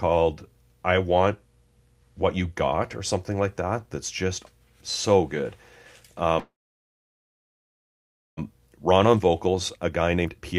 called "I Want What You Got" or something like that. That's just so good. Um, Ron on vocals, a guy named Pierre